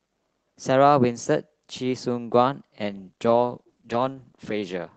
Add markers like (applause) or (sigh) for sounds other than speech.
Sarah Winstedt Chee Soon (unintelligible) and John John Fraser